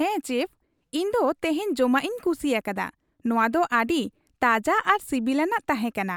ᱦᱮᱸ, ᱪᱮᱯᱷ, ᱤᱧ ᱫᱚ ᱛᱮᱦᱮᱧ ᱡᱚᱢᱟᱜ ᱤᱧ ᱠᱩᱥᱤᱭᱟᱠᱟᱫᱟ ᱾ ᱱᱚᱶᱟ ᱫᱚ ᱟᱹᱰᱤ ᱛᱟᱡᱟ ᱟᱨ ᱥᱤᱵᱤᱞ ᱟᱱᱟᱜ ᱛᱟᱦᱮᱸ ᱠᱟᱱᱟ